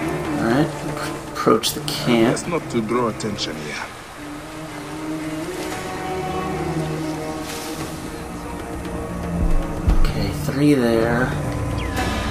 Alright, approach the camp. not to draw attention here. Okay, three there.